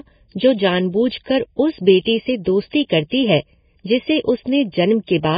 जो जानबूझकर उस बेटी से दोस्ती करती है जिसे उसने जन्म के